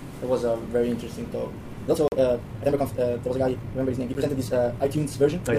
that was a very interesting talk. And also uh, at EmberConf, uh, there was a guy. Remember his name? He presented this uh, iTunes version. Oh yeah, with